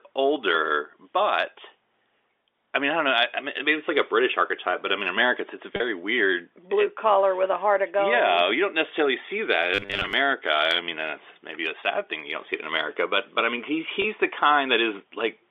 older, but I mean, I don't know. I, I mean, maybe it's like a British archetype, but I mean, America, it's, it's a very weird blue collar with a heart of gold. Yeah, you don't necessarily see that in, in America. I mean, that's maybe a sad thing you don't see it in America. But but I mean, he's he's the kind that is like